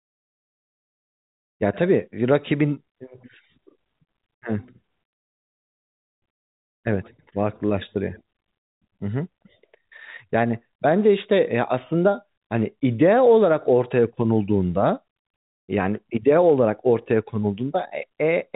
Ya tabii rakibin evet, evet farklılaştırıyor. Hı hı. Yani bence işte e, aslında hani idea olarak ortaya konulduğunda yani idea olarak ortaya konulduğunda e- e-